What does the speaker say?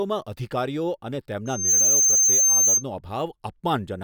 અધિકારીઓ અને તેમના નિર્ણયો પ્રત્યે આદરનો અભાવ અપમાનજનક